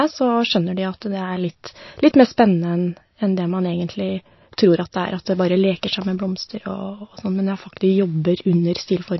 så skjønner de at det er litt litt mer spennende enn enn det man egentlig tror at det er, at det bare leker seg med blomster og og sånn, men det er fak de jobber under stilformer.